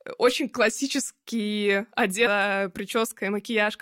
э, очень классически одета, прическа и макияж,